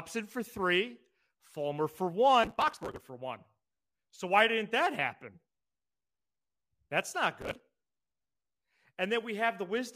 Thompson for three, Fulmer for one, Boxberger for one. So why didn't that happen? That's not good. And then we have the wisdom